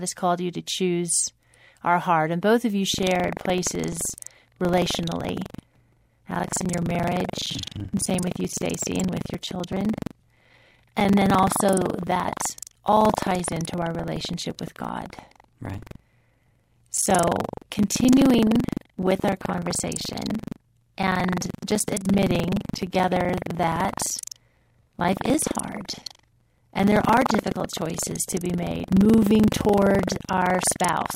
has called you to choose our heart. And both of you shared places relationally. Alex, in your marriage, mm-hmm. and same with you, Stacy, and with your children. And then also that all ties into our relationship with God. Right. So continuing with our conversation and just admitting together that life is hard and there are difficult choices to be made moving toward our spouse,